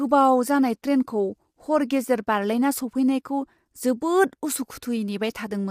गोबाव जानाय ट्रेनखौ हर गेजेर बारलायना सौफैनायखौ जोबोद उसु खुथुयै नेबाय थादोंमोन।